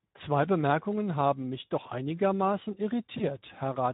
Zwei Bemerkungen haben mich doch einigermaßen irritiert, Herr